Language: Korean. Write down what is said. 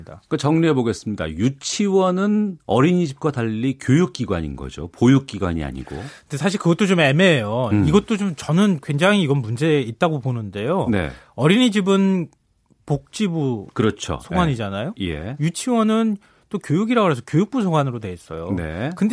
그 정리해 보겠습니다. 유치원은 어린이집과 달리 교육기관인 거죠. 보육기관이 아니고. 근데 사실 그것도 좀 애매해요. 음. 이것도 좀 저는 굉장히 이건 문제 있다고 보는데요. 네. 어린이집은 복지부 그렇죠. 소관이잖아요. 예. 예. 유치원은 또 교육이라고 해서 교육부 소관으로 돼 있어요. 네. 근데